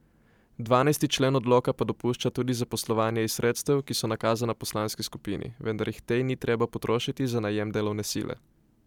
Dvanajsti člen odloka pa dopušča tudi zaposlovanje iz sredstev, ki so nakazana poslanski skupini, vendar jih tej ni treba potrošiti za najem delovne sile.